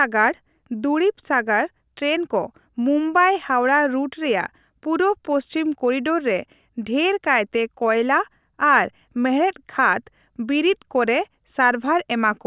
ᱥᱟᱜᱟᱲ/ ᱫᱩᱨᱤᱵᱽ ᱥᱟᱜᱟᱲ ᱴᱨᱮᱱ ᱠᱚ ᱢᱩᱢᱵᱟᱭᱼᱦᱟᱣᱲᱟ ᱨᱩᱴ ᱨᱮᱭᱟᱜ ᱯᱩᱨᱩᱵᱽᱼᱯᱚᱪᱷᱤᱢ ᱠᱚᱨᱤᱰᱳᱨ ᱨᱮ ᱰᱷᱮᱨ ᱠᱟᱭᱛᱮ ᱠᱚᱭᱞᱟ ᱟᱨ ᱢᱮᱲᱦᱮᱫ ᱠᱷᱟᱹᱫᱽ ᱵᱤᱨᱤᱛ ᱠᱚᱨᱮ ᱥᱟᱨᱵᱷᱟᱨ ᱮᱢᱟ